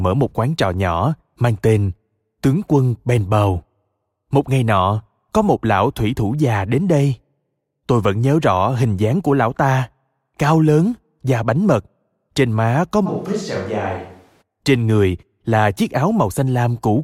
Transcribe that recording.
mở một quán trọ nhỏ mang tên Tướng quân Ben Bầu. Một ngày nọ, có một lão thủy thủ già đến đây. Tôi vẫn nhớ rõ hình dáng của lão ta, cao lớn, da bánh mật trên má có một vết sẹo dài trên người là chiếc áo màu xanh lam cũ